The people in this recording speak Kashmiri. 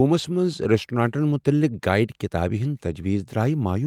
رومس منٛز ریسٹورینٹن متعلق گایڈ کتابہ ہندۍ تجویز درایہ مایوس